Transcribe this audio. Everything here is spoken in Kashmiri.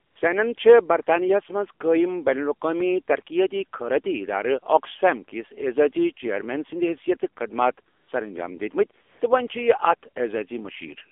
سینن چھےٚ برطانیہس منز قٲیم بین الاقوامی ترقیاتی خیرٲتی ادارٕ آكسفیم كِس اعزازی چیرمین سٕندِ حٔثیتہٕ خدمات سر انجام دِتِمٕتۍ تہٕ وۄنۍ چھُ یہ اتھ اعزازی مشیر ۔